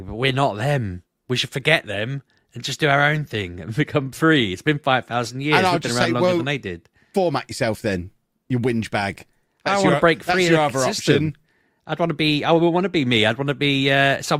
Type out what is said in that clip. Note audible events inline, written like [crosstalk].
but we're not them. We should forget them and just do our own thing and [laughs] become free. It's been five thousand years. And I'll We've been around say, longer well, than they did. Format yourself then, you whinge bag. That's I want to break free. That's your other option. I'd want to be. I would want to be me. I'd want to be uh, someone